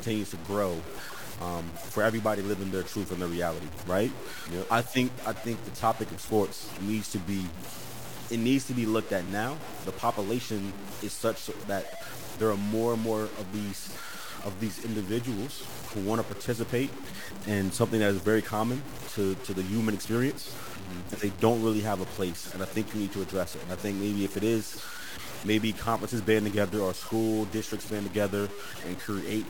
continues to grow um, for everybody living their truth and their reality, right? Yep. I think I think the topic of sports needs to be it needs to be looked at now. The population is such that there are more and more of these of these individuals who want to participate in something that is very common to to the human experience. Mm-hmm. And they don't really have a place. And I think you need to address it. And I think maybe if it is maybe conferences band together or school districts band together and create